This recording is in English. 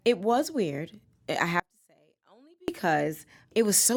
it was weird. I have because it was so